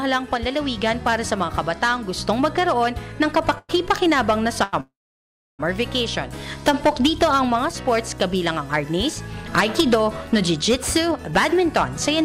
pamahalang panlalawigan para sa mga kabataang gustong magkaroon ng kapaki-pakinabang na summer vacation. Tampok dito ang mga sports kabilang ang harness, aikido, no jiu-jitsu, badminton,